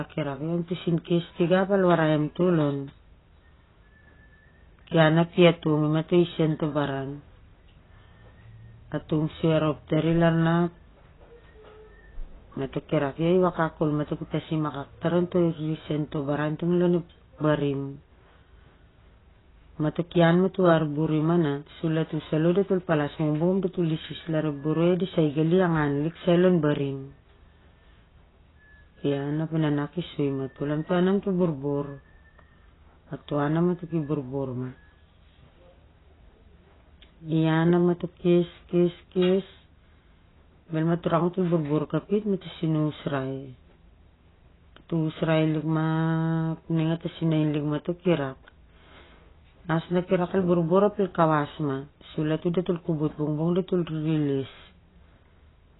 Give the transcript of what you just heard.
ki rak io amto sin kes tigan ap al warai am tol, ian ap ki atong i ma to isen to nbaran atong soi a rop tar i lar na ap io i akak kol mato ki tasim akak tar on to isen to naran ting lon ep barim, matoh ki ah ma mato arburima na latu salo datol palas bongbong ap datol isis lar ep boroi a disai gali i ngan li ai lon barim ian ap e nana ki soi matol am to inan ma am to borbor mato n ap amto ki borbor ian ap mato kes, kes, kes, bel mato rak matol borbor kepit ma toh sin usrai, matoh usrai lik ma ap itik a tasinain lik matol ki rak as na ki rak el borbor ap el kawas ma sur latu datol kobot bongbong datol ririles